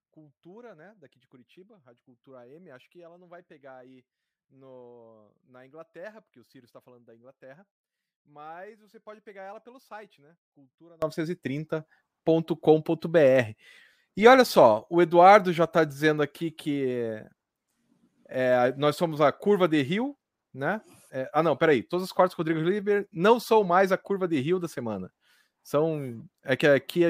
Cultura, né, daqui de Curitiba, Rádio Cultura AM, acho que ela não vai pegar aí no, na Inglaterra, porque o Ciro está falando da Inglaterra, mas você pode pegar ela pelo site, né, cultura930.com.br. E olha só, o Eduardo já está dizendo aqui que é, nós somos a curva de rio, né? É, ah, não, peraí. Todas as quartos Rodrigo Liber não são mais a curva de rio da semana. São. É que aqui a